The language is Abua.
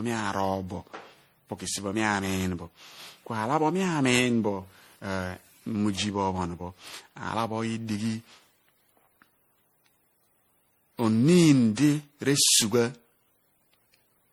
mi aoph bo ku esi pho mi amiin bo ku aala pho mi amiin bo muzi pho ophon pho aala pho idighi oniin di r'esiugha